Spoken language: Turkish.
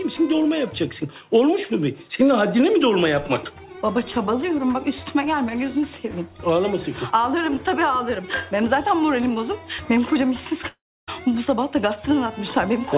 kimsin dolma yapacaksın? Olmuş mu bir? Senin haddine mi dolma yapmak? Baba çabalıyorum bak üstüme gelme gözünü seveyim. Ağlama Sıkı. Ağlarım tabii ağlarım. Benim zaten moralim bozuk. Benim kocam işsiz Bu sabah da gazeteden atmışlar benim kocamı.